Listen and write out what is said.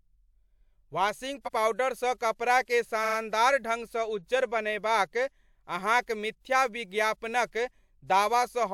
washing पाउडरसँ कपड़ाकेँ शानदार ढंगसँ उज्जर बनयबाक अहाँक मिथ्या विज्ञापनक दावासँ